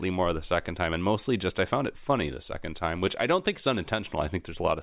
more the second time. And mostly just, I found it funny the second time, which I don't think is unintentional. I think there's a lot of